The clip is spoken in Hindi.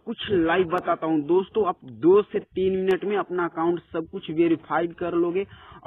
कुछ लाइव बताता हूँ दोस्तों आप दो से तीन मिनट में अपना अकाउंट सब कुछ वेरीफाइड कर लोगे